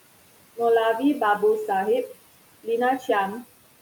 Moulavi Babu Sahib Lina Chiam